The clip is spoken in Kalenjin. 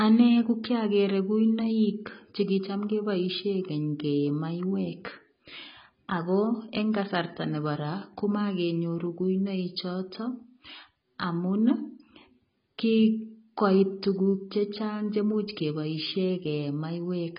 Anee kokiokeree kuinoik chekicham keboishen keny keyee maiywek ako en kasarta nebo raa komokenyoru kuinoichoton amun kikoit tuguk chechang chemuch keboishen keyee maiyek